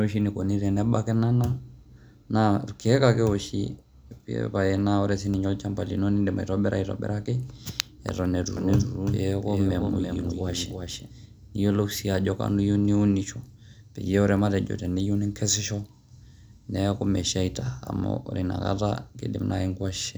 oshi enikuni tenebaki nena naa irkeek ake eoshi ee pae naa. Ore siininye olchamba lino inim aitobira aitobiraki eton itu iturr peeku memuoi nkashen. Iyolou sii ajo kanu iyeu niwunisho peyie matejo teniyeu nikesisho neeku meshaita amu ore ina kata kiidim nai nkwashen